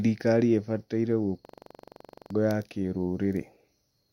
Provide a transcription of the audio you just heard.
Thirikari ĩbatiĩ gũkorwo ya kĩrũrĩrĩ.